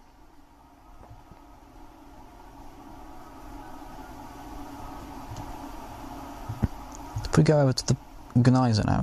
we go over to the Gneisenau,